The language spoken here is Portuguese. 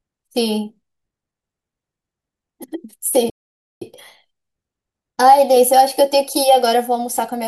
Sim, sim. Ai, Inês, eu acho que eu tenho que ir agora, eu vou almoçar com a minha